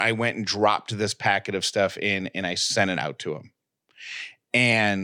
I went and dropped this packet of stuff in and I sent it out to him. And